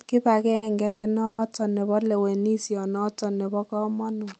kibangengenoton nebo lewenisienoton nebokomonuut.